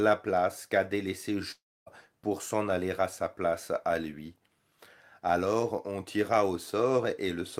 la place qu'a délaissé Judas pour s'en aller à sa place à lui. Alors on tira au sort et le sort